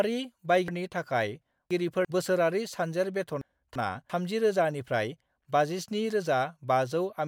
बायगिरिफोरनि थाखाय बोसोरारि सानजेर बेथना 30,000 - 57,500